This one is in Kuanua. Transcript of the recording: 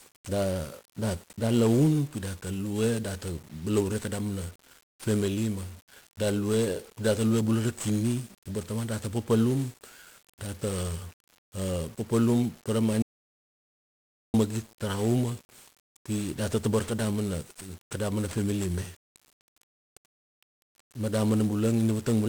da, da laun pi data lue data balaure kadaumana femili ma da lue, da ta lue bula ra kini na bartamana data papalum, data papalum pa ra mani, magit tara uma, pi data tabar kada mana, kada mana femili me. Ma damana bulanga, ina vatang mule